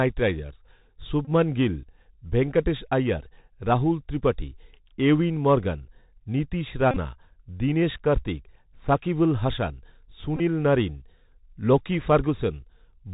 night Riders, Shubman Gill, Venkatesh Iyer, Rahul Tripathi, Eoin Morgan, Nitish Rana, Dinesh Karthik, Shakib Al Hasan, Sunil Narine, Lockie Ferguson,